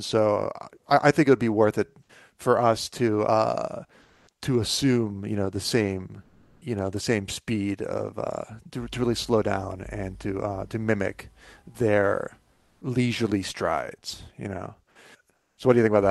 so I, I think it would be worth it for us to uh, to assume you know the same you know the same speed of uh, to, to really slow down and to uh, to mimic their leisurely strides. You know. So what do you think about